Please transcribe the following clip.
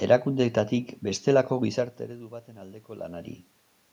erakundeetatik bestelako gizarte eredu baten aldeko lanari.